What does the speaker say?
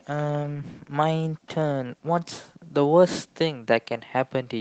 um my turn what's the worst thing that can happen to